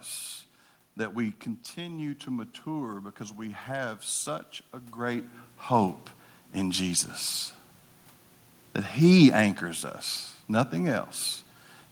us that we continue to mature because we have such a great hope in Jesus that He anchors us, nothing else.